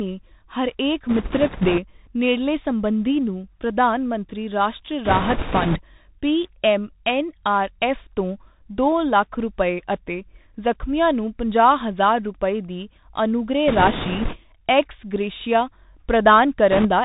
ਨੇ ਹਰੇਕ ਮ੍ਰਿਤਕ ਦੇ ਨੇੜਲੇ ਸਬੰਧੀ ਨੂੰ ਪ੍ਰਧਾਨ ਮੰਤਰੀ ਰਾਸ਼ਟਰੀ ਰਾਹਤ ਫੰਡ ਪੀਐੱਮਐੱਨਆਰਐੱਫ ਤੋਂ ਦੋ ਲੱਖ ਰੁਪਏ ਅਤੇ ਜ਼ਖ਼ਮੀਆਂ ਨੂੰ ਪੰਜਾਹ ਹਜ਼ਾਰ ਰੁਪਏ ਦੀ ਅਨੁਗ੍ਰਹਿ ਰਾਸ਼ੀ ਐਕਸ ਗ੍ਰੇਸ਼ੀਆ ਪ੍ਰਦਾਨ ਕਰਨ ਦਾ